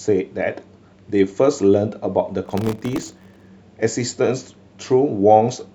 said that they first learned about the committee's existence through Wong's